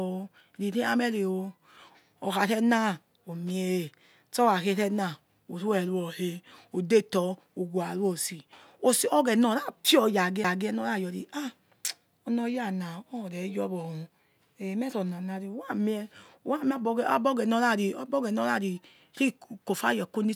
wor riria mere o okharena who mieh otora kherens who rue ror owore udetor who wari osi oso oghena orafio oya gie nor rayoi ha oni oyana oreyowo eh mhe ronanari who ra mie abor oghena orari oghena rari ri kotayo kum